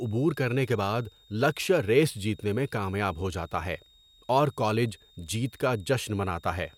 عبور کرنے کے بعد لکشیا ریس جیتنے میں کامیاب ہو جاتا ہے، اور کالج جیت کا جشن مناتا ہے۔